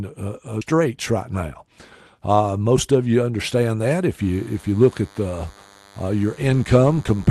uh, uh, straits right now. Uh, most of you understand that if you if you look at the uh, your income compared